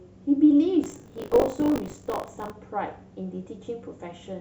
he believes he also restore some pride in the teaching profession